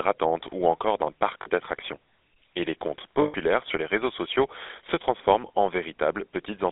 hydratante ou encore d'un parc d'attractions. Et les comptes populaires sur les réseaux sociaux se transforment en véritables petites